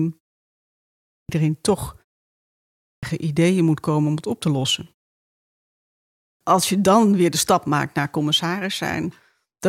ja, iedereen toch eigen ideeën moet komen om het op te lossen. als je dan weer de stap maakt naar commissaris zijn, dat